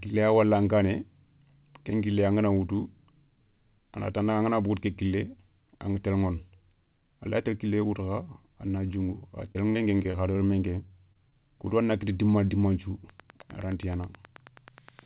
kilé ya walan kané, ken kilé angana woutou, a na tanda angana bogouti ké kilé aηa toloηono. A laye télé kilé yogo woutou kha a na dioungou kha toloηoyé nké nké hadama remmen ké, koudo a na kitta dimman diman thiou a ranta gnana.